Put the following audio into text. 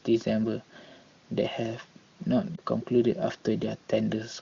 December that have not concluded after their tenders